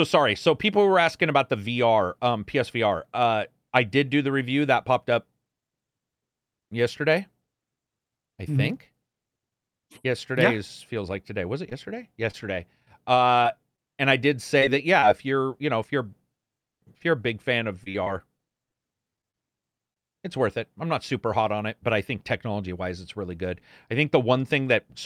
sorry. So people were asking about the VR, um, PSVR. Uh, I did do the review that popped up yesterday. I mm-hmm. think yesterday yeah. is, feels like today. Was it yesterday? Yesterday. Uh, and I did say that yeah, if you're you know if you're if you're a big fan of VR, it's worth it. I'm not super hot on it, but I think technology wise, it's really good. I think the one thing that